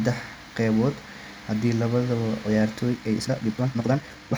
qaybood. Haddii labada ciyaartoy ay isla dhibco noqdaan, waxaa